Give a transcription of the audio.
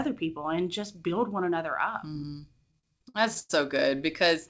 other people and just build one another up. Mm-hmm. That's so good because